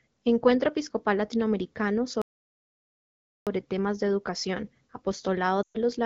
Encuentro Episcopal Latino-Americano sobre temas de educación, apostolado los